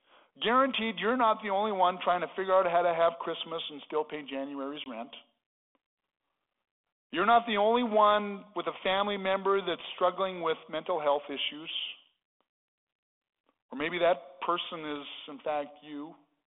Guaranteed you're not the only one trying to figure out how to have Christmas and still pay January's rent. You're not the only one with a family member that's struggling with mental health issues. Or maybe that person is, in fact, you.